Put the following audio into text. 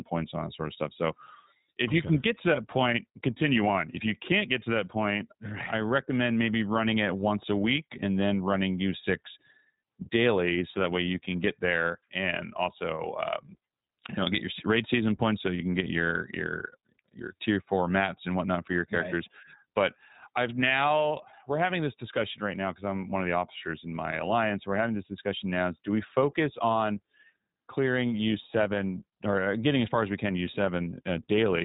points on that sort of stuff. So if you can get to that point, continue on. If you can't get to that point, right. I recommend maybe running it once a week and then running U6 daily so that way you can get there and also um, you know get your raid season points so you can get your your your tier four mats and whatnot for your characters. But I've now we're having this discussion right now because I'm one of the officers in my alliance. We're having this discussion now: is do we focus on clearing U7 or uh, getting as far as we can U7 uh, daily,